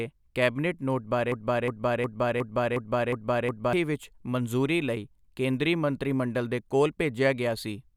Cabinet note ਬਾਰੇ ਹੀ ਵਿੱਚ ਮੰਜ਼ੂਰੀ ਲਈ ਕੇਂਦਰੀ ਮੰਤਰੀ ਮੰਡਲ ਦੇ ਕੋਲ ਭੇਜਿਆ ਗਿਆ ਸੀ।